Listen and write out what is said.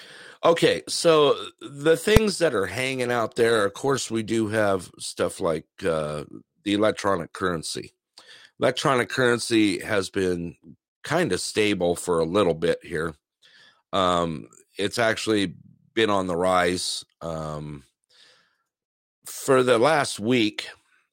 Okay, so the things that are hanging out there, of course, we do have stuff like uh, the electronic currency. Electronic currency has been kind of stable for a little bit here. Um, it's actually been on the rise. Um, for the last week,